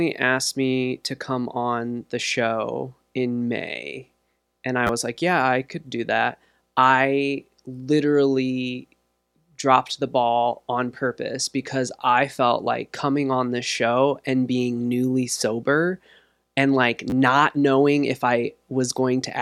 asked me to come on the show in May, and I was like, yeah, I could do that. I literally dropped the ball on purpose because I felt like coming on this show and being newly sober and like not knowing if I was going to